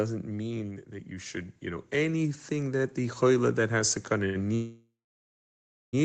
doesn't mean that you should, you know, anything that the choila that has sakana